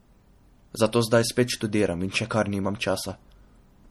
Zato zdaj spet študiram in še kar nimam časa.